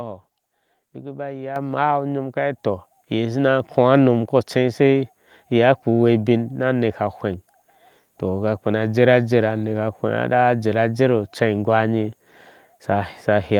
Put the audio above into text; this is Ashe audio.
ho biki ba yeya ama umom asha heti iye ashuna kuwa inom ko chei a sha jer-ajer ni aneke a hweŋ na heti ah a jer- ajer aceee e nŋwa enye asha heed